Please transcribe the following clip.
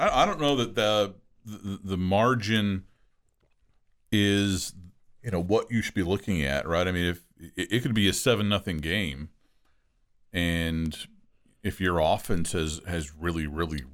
I don't know that the the, the margin is you know what you should be looking at, right? I mean, if it, could be a seven nothing game, and if your offense has has really, really,